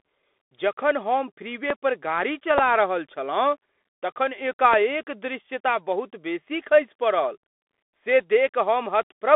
जखन हम फ्रीवे पर गाड़ी चला रहल छलहुँ तखन एकाएक दृश्यता बहुत बेसी खसि पड़ल से देखि हम हतप्रभ